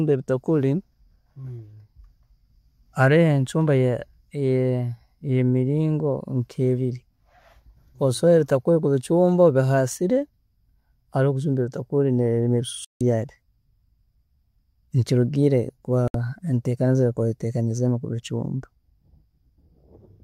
ebitakuri, haroho encumba eyemiringo nkebiri, osobola ebitakuri kubicumba obihaasire, osobola kubicumba nebisusu byabyo, nikirugiirra enteekaniza eyi okuba oyeteekaniizeemu kubicumba